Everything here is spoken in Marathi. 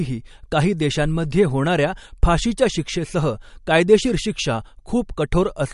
काही देशांमध्ये होणाऱ्या फाशीच्या शिक्षेसह कायदेशीर शिक्षा खूप कठोर असू